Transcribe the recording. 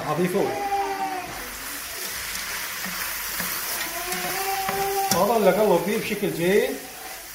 اضيفه هذا اللي قلب فيه بشكل جيد